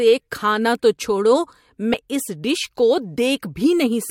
کھانا تو چھوڑو، اس ڈش کو دیکھ بھی نہیں